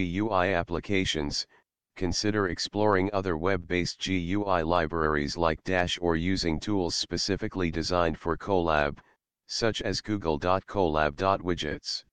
GUI applications, consider exploring other web-based GUI libraries like Dash or using tools specifically designed for Colab, such as google.colab.widgets.